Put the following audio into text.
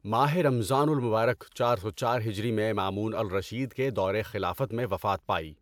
ماہ رمضان المبارک چار سو چار ہجری میں مامون الرشید کے خلافت کے دور میں وفات پائی۔